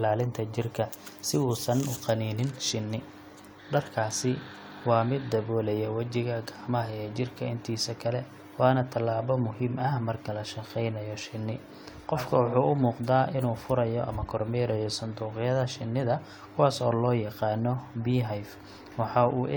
ilaalinta jirka, si uusan u qanin shinni. Dharkaasi waa mid daboolaya wejiga, gacmaha, iyo jirka intiisa kale, waana tallaabo muhiim ah marka la shaqeynayo shinni. Qofka wuxuu u muuqdaa inuu furayo ama kormeerayo sanduuqyada shinnida, kuwaas oo loo yaqaanno beehive. Waxa uu